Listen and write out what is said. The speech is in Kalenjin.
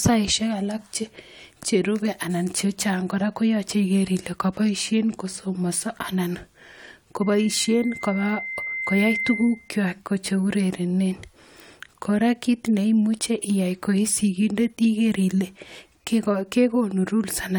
saisiek alak cherube anan chechang kora koyoche iker ile koboisien kosomonso anan koboisien koyai tuguk kwak ko cheurerenen kora kit neimuche iyai koisigindet iker ile kekonu rules anan